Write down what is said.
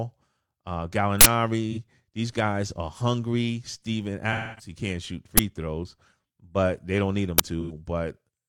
uh, Gallinari. These guys are hungry. Steven Adams, can't shoot free throws, but they don't need him to. But